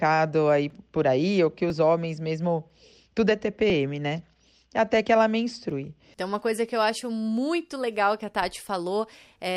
brincado aí por aí, ou que os homens mesmo. Tudo é TPM, né? Até que ela menstrue. Então, uma coisa que eu acho muito legal que a Tati falou é,